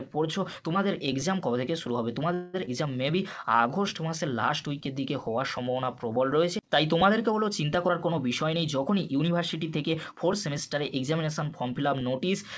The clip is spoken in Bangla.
পড়ছো তোমাদের এক্সাম কবে থেকে শুরু হবে তোমাদের এক্সাম মেবি আগস্ট মাসের লাস্ট উইকের দিকে হওয়ার সম্ভাবনা প্রবল রয়েছে তাই তোমাদেরকে বলো চিন্তা করার কোনো বিষয় নেই যখনই ইউনিভার্সিটি থেকে ফোর্থ সেমিস্টারে examination form fill up notice